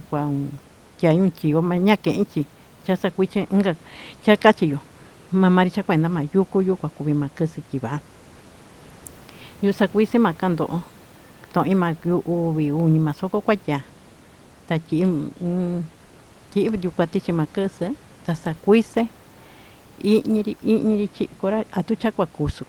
yukua tyaichi +n chio ña keichi ta chakiche +ngaka chakachiyo mamari cha kuenda ma yuku yukua kuvi ma k+s+ tyiva yu'u sakuise ma kando'o tan'i +n uvi uñi ma soko kuatya ta tyi'i +n tyi tichi ma k+s+ ta sakuise i'ñiri chi'in kora a tu cahkua kusu